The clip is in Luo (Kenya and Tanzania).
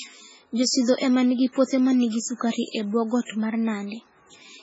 Jo-Sidho ema nigi puothe ma nigi sukari e bwo got mar Nandi.